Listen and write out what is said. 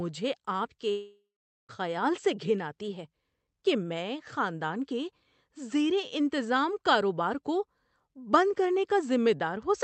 مجھے آپ کے خیال سے گھن آتی ہے کہ میں خاندان کے زیر انتظام کاروبار کو بند کرنے کا ذمہ دار ہو